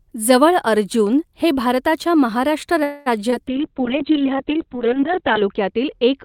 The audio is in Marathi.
जवळअर्जुन हे भारताच्या महाराष्ट्र राज्यातील पुणे जिल्ह्यातील पुरंदर तालुक्यातील एक